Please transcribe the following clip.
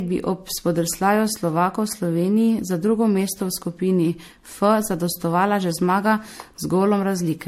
bi ob spodrsljaju Slovakov Sloveniji za drugo mesto v skupini F zadostovala že zmaga z golom razlike.